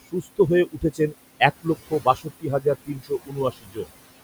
সুস্থ হয়ে উঠেছেন এক লক্ষ বাষট্টি হাজার তিনশো উনআশি জন